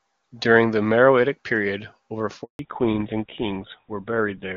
During the Meroitic period, over forty queens and kings were buried there.